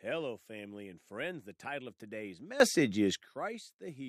Hello, family and friends. The title of today's message is Christ the